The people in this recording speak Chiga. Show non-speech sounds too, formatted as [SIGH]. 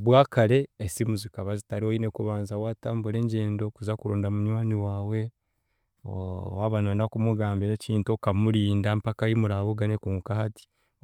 obwakare esimu zikaba zitariho oine kubanza waatambura engyendo kuza kuronda munywani waawe, [HESITATION] waaba nooyenda kumugambira ekintu okamurinda mpaka ahi muraabugane, konka hati